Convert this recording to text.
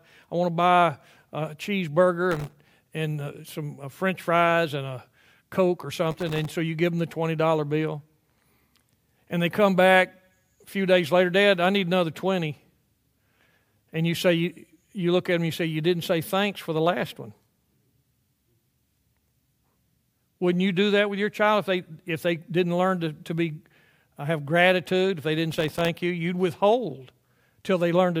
I want to buy a cheeseburger and, and uh, some uh, french fries and a Coke or something. And so you give them the $20 bill. And they come back a few days later, Dad, I need another 20 And you say, you, you look at them and you say, You didn't say thanks for the last one. Wouldn't you do that with your child if they if they didn't learn to, to be uh, have gratitude, if they didn't say thank you, you'd withhold till they learn to